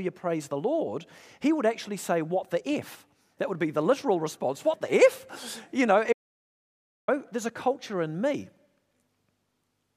praise the Lord, he would actually say, what the F? That would be the literal response. What the F? You know, it know, there's a culture in me.